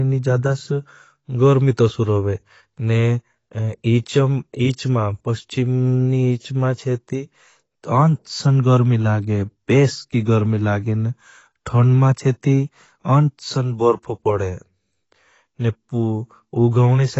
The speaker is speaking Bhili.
निजादास गर्मी तो सुरोबे। इच मा पस्चिमनी इच मा चेती अंसन गर्मी लागे। फेस की गर्मी लागे। थुन मा चेती अंसन बर्फ पड़े। उगवणी